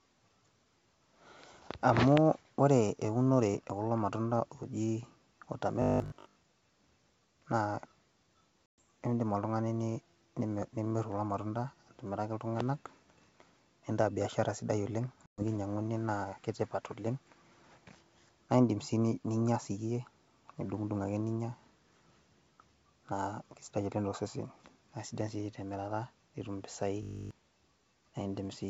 amu ore eunore ekulo matunda ooji watermelon, idim oltungani nimir kulo matunda, atiiraki iltunganak nintaa biashara siai oleng. kinyianguni, naa kitipat oleng, naa idim sii ninyia siiyie, nidungidung ake ninyia. naa kisidai oleng tosesen, ore temirata kisidai imir nitum impisai